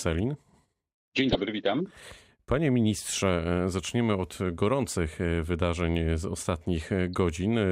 Selin. Dzień dobry, witam. Panie ministrze, zaczniemy od gorących wydarzeń z ostatnich godzin.